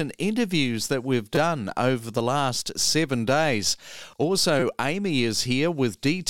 and interviews that we've done over the last seven days. Also, Amy is here with